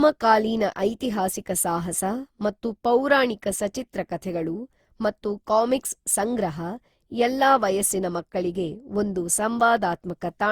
ಸಮಕಾಲೀನ ಐತಿಹಾಸಿಕ ಸಾಹಸ ಮತ್ತು ಪೌರಾಣಿಕ ಸಚಿತ್ರ ಕಥೆಗಳು ಮತ್ತು ಕಾಮಿಕ್ಸ್ ಸಂಗ್ರಹ ಎಲ್ಲಾ ವಯಸ್ಸಿನ ಮಕ್ಕಳಿಗೆ ಒಂದು ಸಂವಾದಾತ್ಮಕ